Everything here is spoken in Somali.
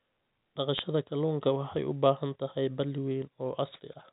Dhaqashada kalluunka waxay u baahan tahay balli weyn oo casri ah.